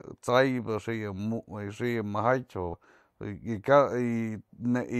t'saybë y xë yë majatypë y